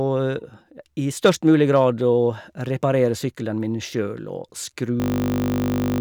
å i størst mulig grad å reparere sykkelen min sjøl og skru